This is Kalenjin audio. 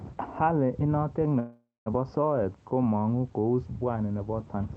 Hali inotok nebo soet kemong'u kouus Pwani nebo